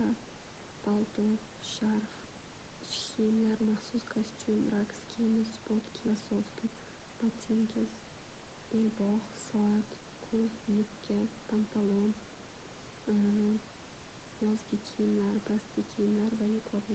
palto, sharf, ichki kiyimlar, maxsus kastum, raqs kiyimi, sport kiyimi, krosofka, batinka, belbog', soat, qulf, yupka, pantalon, yozgi kiyimlar, pastgi kiyimlar va yuqorgi